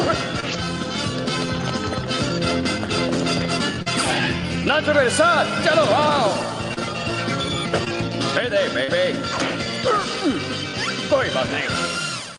Not your son. Chalo. Hey there, baby. Boy, my name.